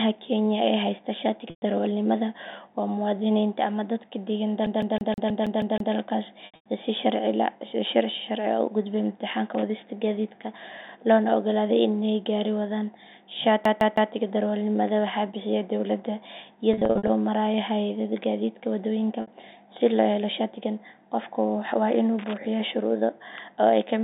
Kenya ee haysta shaatiga darawalnimada waa muwaadiniinta ama dadka deggan dalkaas ee si sharci ah u gudbay imtixaanka wadista gaadiidka loona oggolaaday inay gaari wadaan. Shaatiga darawalnimada waxaa bixiya dowladda iyada oo loo marayo hay’adda gaadiidka waddooyinka. Si loo helo shaatigan, qofku waa inuu buuxiyaa shuruudo ay ka